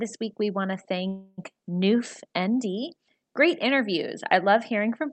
this week we want to thank Noof ND. Great interviews. I love hearing from